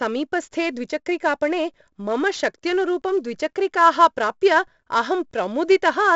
समीपस्थे द्विचक्रिकापणे मम शक्त्यनुरूपं द्विचक्रिकाः प्राप्य अहं प्रमुदितः